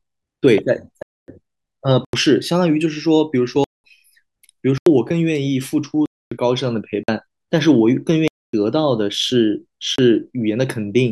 对，在在呃，不是，相当于就是说，比如说，比如说，我更愿意付出高质量的陪伴，但是我更愿得到的是是语言的肯定